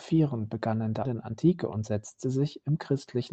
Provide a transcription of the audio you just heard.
Philosophieren begann in der Antike und setzte sich im christlichen